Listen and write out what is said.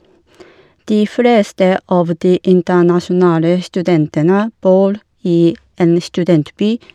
De fleste av de internasjonale studentene bor i en studentby